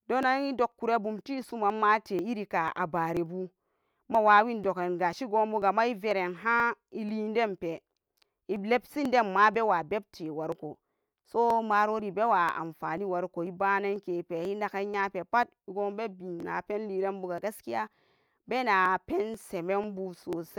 Donan idogkuran bumtisumma ite irinka abarebu, mawawin dogan gashi gobugama iven ha'a ibum lidanpe illabsin danma ewa bebte warko, so marori bewa anfani warko ibananke fe inagan nyapetat gwobebi napenliranbuga gaskiya bena pensemenbu sosai